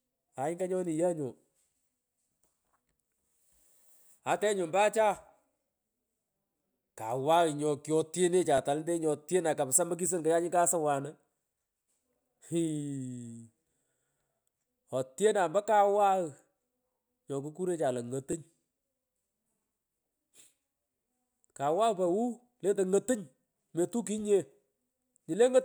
Hay nganyoni ye nyu kumuny ata ye nyu ompo acha kawagh nyokotyenecha talenyete nyotyenan kapsa ompo kison kochan kapsa tini kasumwanu ighiii otyenan ompo kawagh nyokukure cha lo ng’otuny ngalan pich kawagh po wuw lentoy ng’otany metukunyinye inyule